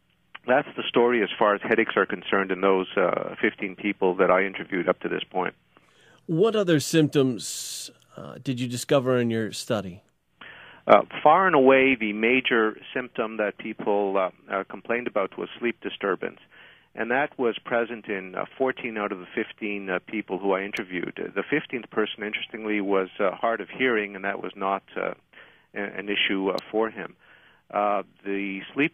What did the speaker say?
that's the story as far as headaches are concerned in those uh, 15 people that I interviewed up to this point. What other symptoms uh, did you discover in your study? Uh, far and away, the major symptom that people uh, uh, complained about was sleep disturbance and that was present in uh, 14 out of the 15 uh, people who I interviewed. Uh, the 15th person, interestingly, was uh, hard of hearing, and that was not uh, an issue uh, for him. Uh, the sleep